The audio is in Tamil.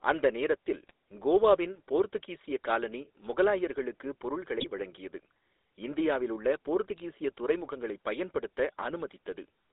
அந்த நேரத்தில் கோவாவின் போர்த்துகீசிய காலனி முகலாயர்களுக்கு பொருள்களை வழங்கியது, இந்தியாவில் உள்ள போர்த்துகீசிய துறைமுகங்களைப் பயன்படுத்த அனுமதித்தது.